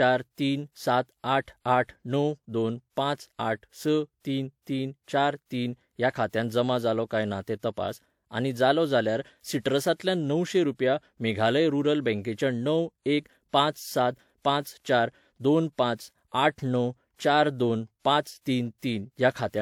चार तीन सात आठ आठ णव दोन पांच आठ स तीन तीन चार तीन ह्या खात्यांत जमा जालो काय ना तें तपास, आनी जालो जाल्यार सिट्रसांतल्यान णवशें रुपया मेघालय रुरल बँकेच्या णव एक पांच सात पांच चार दोन पांच आठ णव चार दोन पांच तीन तीन ह्या खात्यांत